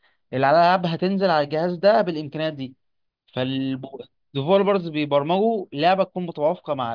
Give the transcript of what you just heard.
الالعاب هتنزل على الجهاز ده بالامكانيات دي فالديفولبرز بيبرمجوا لعبه تكون متوافقه مع